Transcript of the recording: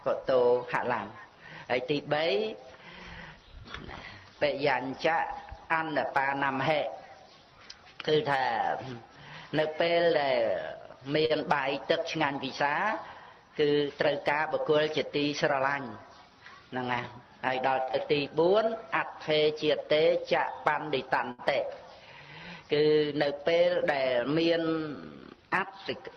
កតោហឡំហើយទី3បញ្ញាចៈអន្តបានមហេគឺថានៅពេលដែលមាន បាយទឹកឆ្ងាញ់ពិសា គឺត្រូវការបុគ្គលជាទីស្រឡាញ់ហ្នឹងណាហើយដល់ទៅទី4អដ្ឋេជាតេចបណ្ឌិតន្តិគឺនៅពេលដែលមានអត្តសេចក្